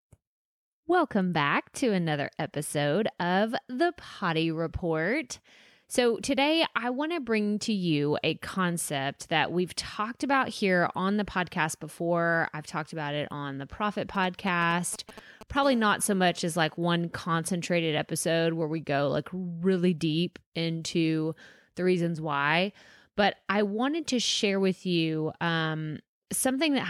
Welcome back to another episode of the Potty Report. So, today I want to bring to you a concept that we've talked about here on the podcast before. I've talked about it on the Profit Podcast, probably not so much as like one concentrated episode where we go like really deep into the reasons why, but I wanted to share with you um, something that